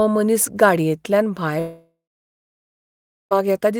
मनीस गाडयेंतल्यान भायर मारपाक येता